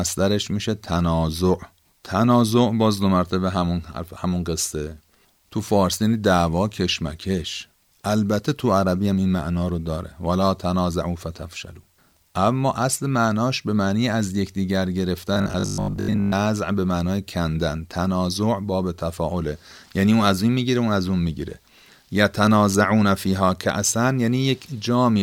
مصدرش میشه تنازع تنازع باز دو مرتبه همون همون قصه تو فارسی یعنی دعوا کشمکش البته تو عربی هم این معنا رو داره ولا تنازعوا فتفشلو اما اصل معناش به معنی از یکدیگر گرفتن از ماده نزع به معنای کندن تنازع باب تفاعله یعنی اون از این میگیره اون از اون میگیره یتنازعون فیها که یعنی یک جامی